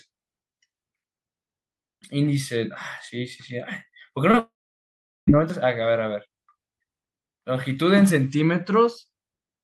Índice. Ah, sí, sí, sí. Ay, ¿Por qué no No, entonces, ah, a ver, a ver. Longitud en centímetros,